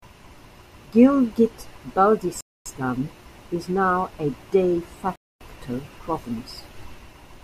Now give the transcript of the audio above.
Gilgit-Baltistan is now a "de facto" province.